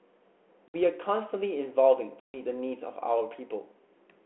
we are constantly evolving to meet the needs of our people